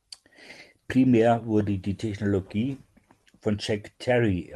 Primär wurde die Technologie von Jack Terry